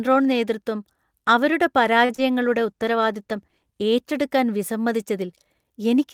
Enron നേതൃത്വം അവരുടെ പരാജയങ്ങളുടെ ഉത്തരവാദിത്തം ഏറ്റെടുക്കാൻ വിസമ്മതിച്ചതിൽ എനിക്ക്